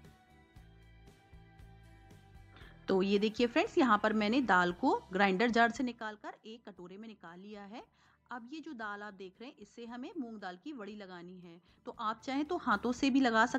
तो ये देखिए फ्रेंड्स यहाँ पर मैंने दाल को ग्राइंडर जार से निकाल कर एक कटोरे में निकाल लिया है अब ये जो दाल आप देख रहे हैं इससे हमें मूंग दाल की वड़ी लगानी है तो आप चाहें तो हाथों से भी लगा